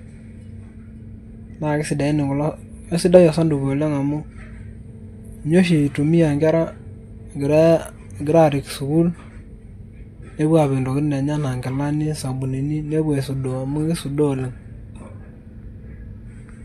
naaa kisidai oshi osaduku oleng amu ninye oshi itumia nkera aapik inkilani esukuul nepuo aisudoo amu kisudoo oleng'.